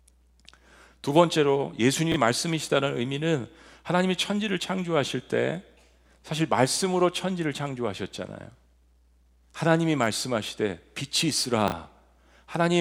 두 번째로 예수님이 말씀이시다는 의미는 하나님이 천지를 창조하실 때 사실 말씀으로 천지를 창조하셨잖아요. 하나님이 말씀하시되 빛이 있으라. 하나님이